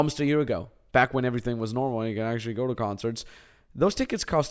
almost a year ago, back when everything was normal and you can actually go to concerts. Those tickets cost